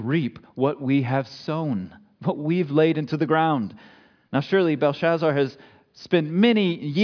reap what we have sown, what we've laid into the ground. Now, surely Belshazzar has spent many